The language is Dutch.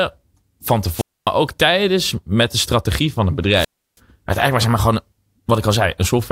van maar ook tijdens met de strategie van het bedrijf? Uiteindelijk was we gewoon, wat ik al zei, een